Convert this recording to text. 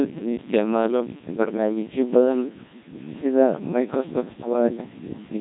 u isticmaalo barnaamijyo badan sida Microsoft Word,